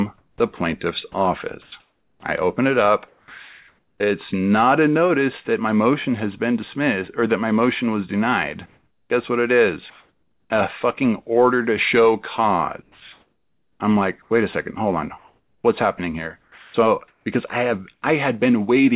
the plaintiff's office. I open it up. It's not a notice that my motion has been dismissed or that my motion was denied. Guess what it is? A fucking order to show cause. I'm like, wait a second, hold on. What's happening here? So, because I have, I had been waiting